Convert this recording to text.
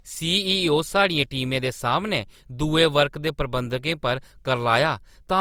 C. E. O. साढ़ियें टीमें दे सामनै दुए वर्ग दे प्रबंधकें पर करलाया तां